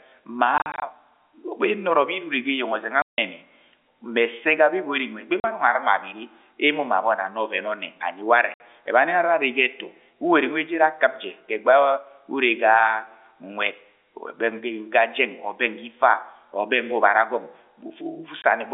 Ma nọrọ be ire ga eyeng ọzɨng anwẹn mẹ ẹsẹ ga bebori nwẹ ga ẹgbẹghẹ yẹ emo anọng arɨma abere emo ma abọni ana ọvẹn ọnnẹ anyi ware. Abani ye ara ere ga ẹtu wuwori we ejere akɨp nẹ ga ẹgbẹshẹ yẹ ure ga nwẹd bẹng ga jẹng or bẹng ga ifa or bẹnh ga ubara agọng usani